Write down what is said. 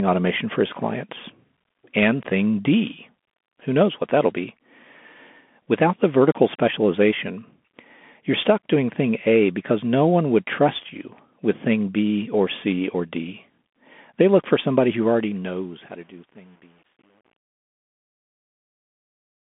automation for his clients. And thing D, who knows what that'll be. Without the vertical specialization, you're stuck doing thing A because no one would trust you with thing B or C or D. They look for somebody who already knows how to do thing B, C, and D. But with vertical